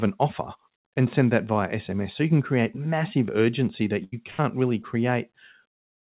an offer and send that via SMS. So you can create massive urgency that you can't really create